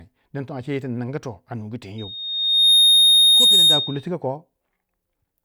dun tono cele ti ningu